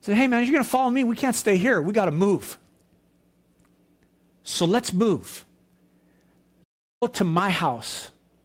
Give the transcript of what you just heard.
He said, Hey, man, you're going to follow me. We can't stay here. We got to move. So let's move. to my house.